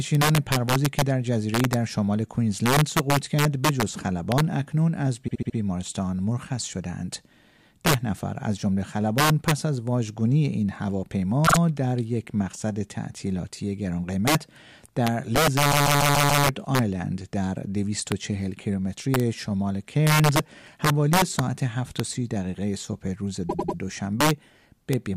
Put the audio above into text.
سرنشینان پروازی که در جزیره در شمال کوینزلند سقوط کرد به جز خلبان اکنون از بیمارستان مرخص شدند. ده نفر از جمله خلبان پس از واژگونی این هواپیما در یک مقصد تعطیلاتی گران قیمت در لیزرد آیلند در 240 کیلومتری شمال کرنز حوالی ساعت 7:30 و دقیقه صبح روز دوشنبه به